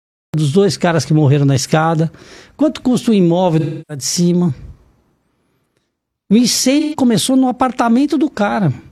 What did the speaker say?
dos dois caras que morreram na escada? Quanto custa o imóvel cima? O incêndio começou no apartamento do cara.